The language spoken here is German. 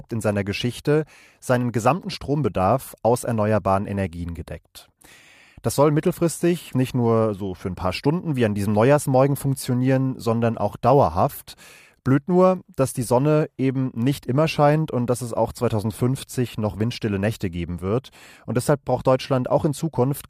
in seiner Geschichte seinen gesamten Strombedarf aus erneuerbaren Energien gedeckt. Das soll mittelfristig nicht nur so für ein paar Stunden wie an diesem Neujahrsmorgen funktionieren, sondern auch dauerhaft, Blöd nur, dass die Sonne eben nicht immer scheint und dass es auch 2050 noch windstille Nächte geben wird. Und deshalb braucht Deutschland auch in Zukunft